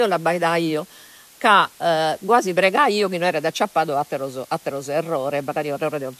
eo l'abbaidaio ca quasi pregaio chi no aeret acciappadu atteros atteros errores, magari errore de